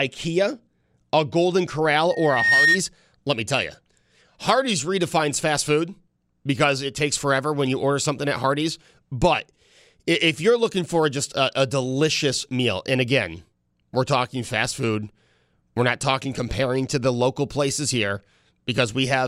IKEA a Golden Corral or a Hardee's, let me tell you, Hardee's redefines fast food because it takes forever when you order something at Hardee's. But if you're looking for just a, a delicious meal, and again, we're talking fast food, we're not talking comparing to the local places here because we have